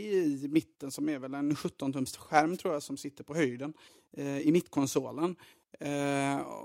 i mitten som är väl en 17-tums skärm tror jag som sitter på höjden eh, i mittkonsolen. Eh,